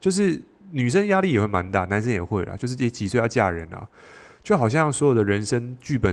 就是女生压力也会蛮大，男生也会啦。就是这几岁要嫁人啦，就好像所有的人生剧本